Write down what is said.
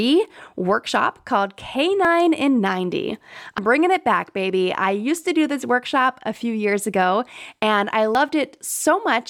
workshop called K9 in 90. I'm bringing it back, baby. I used to do this workshop a few years ago and I loved it so much,